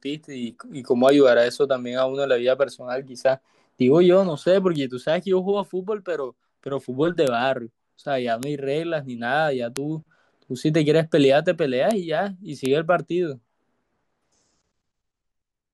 deportista y, y cómo ayudar a eso también a uno en la vida personal, quizás. Digo yo, no sé, porque tú sabes que yo juego a fútbol, pero, pero fútbol de barrio. O sea, ya no hay reglas ni nada, ya tú, tú si te quieres pelear, te peleas y ya, y sigue el partido.